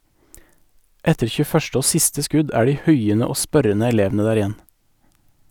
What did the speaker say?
Etter 21. og siste skudd er de huiende og spørrende elevene der igjen.